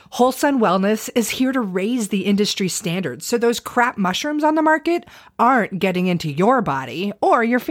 Whole Sun Wellness is here to raise the industry standards so those crap mushrooms on the market aren't getting into your body or your